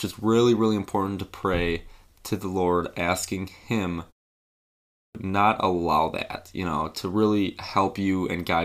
just really, really important to pray to the Lord, asking Him not allow that, you know, to really help you and guide